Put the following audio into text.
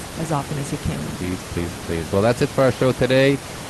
as often as you can. Please, please, please. Well, that's it for our show today.